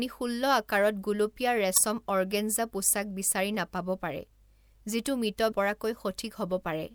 ষোল্ল আকাৰত গুলপীয়া ৰেচম অৰ্গেঞ্জা পোছাক বিচাৰি নাপাব পাৰে, যিটো মিতব্যয়ী পৰাকৈ সঠিক হ'ব পাৰে।